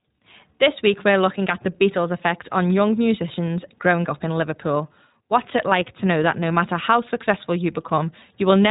This week, we're looking at the Beatles' effect on young musicians growing up in Liverpool. What's it like to know that no matter how successful you become, you will never